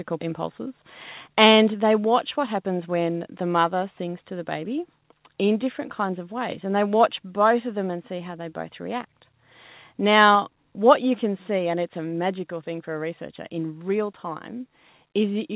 impulses. And they watch what happens when the mother sings to the baby in different kinds of ways. And they watch both of them and see how they both react. Now, what you can see, and it's a magical thing for a researcher in real time, is you